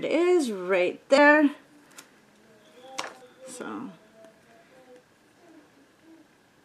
is right there. So